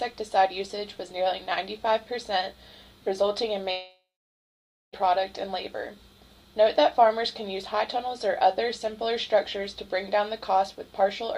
insecticide usage was nearly 95% resulting in major product and labor. Note that farmers can use high tunnels or other simpler structures to bring down the cost with partial or